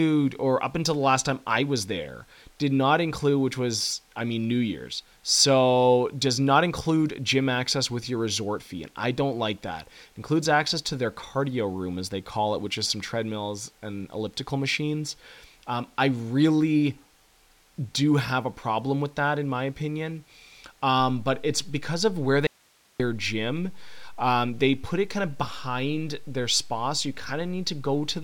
include, or up until the last time I was there, did not include, which was, I mean, New Year's. So, does not include gym access with your resort fee. And I don't like that. includes access to their cardio room, as they call it, which is some treadmills and elliptical machines. Um, I really do have a problem with that, in my opinion. Um, but it's because of where they their gym. Um, they put it kind of behind their spa, so you kind of need to go to